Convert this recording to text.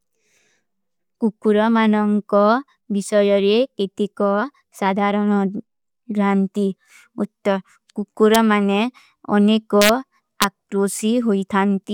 କୁକୁରା ମାନଂଗ କା ଵିଶଯରେ କେତେ କା ସାଧାରନ ରାଂତୀ। ଉତ୍ତର, କୁକୁରା ମାନେ ଅନେକା ଅକ୍ଟୋଶୀ ହୋଈ ଥାଂତୀ।